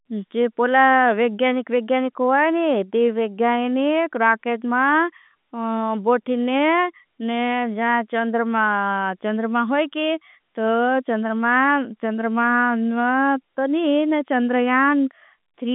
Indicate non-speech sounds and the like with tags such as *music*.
जी पोला व्याख्यानिक व्याख्यानिक हूआ नी दी व्याख्यानिक। राकेज *hesitation* मा बोठीने ने जा चंदर्मा चंदर्मा होई की। तो चंदर्मा चंदर्मा तो *hesitation* नी ने चंदर्मा यान